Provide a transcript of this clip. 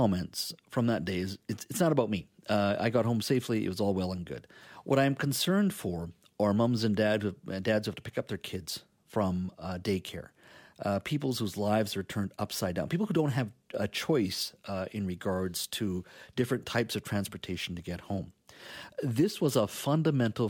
comments from that day is it's, it's not about me. Uh, I got home safely; it was all well and good. What I am concerned for are mums and dads uh, dads who have to pick up their kids from uh, daycare. Uh, whose lives are turned upside down, people who don't have a choice uh, in regards to different types of transportation to get home. This was a fundamental